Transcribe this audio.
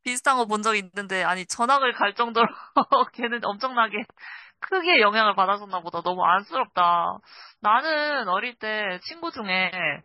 비슷한 거 본 적 있는데, 아니, 전학을 갈 정도로 걔는 엄청나게 크게 영향을 받았었나 보다. 너무 안쓰럽다. 나는 어릴 때 친구 중에